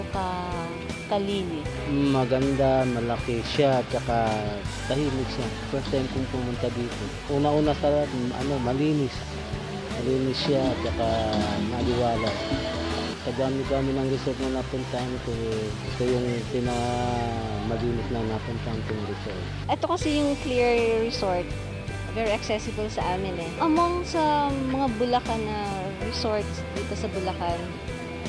ka kalinis. Maganda, malaki siya, tsaka tahimik siya. First time kong pumunta dito. Una-una sa ano, malinis. Malinis siya, tsaka maliwalas kadami-dami ng resort na napuntahan ko. Eh. Ito yung pinamalinis na napuntahan kong resort. Ito kasi yung Clear Resort. Very accessible sa amin eh. Among sa mga Bulacan na resorts dito sa Bulacan,